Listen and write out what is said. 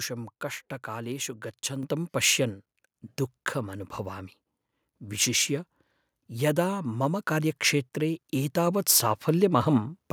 कष्टकालेषु गच्छन्तं पश्यन् दुःखमनुभवामि, विशिष्य यदा मम कार्यक्षेत्रे एतावत् साफल्यमहं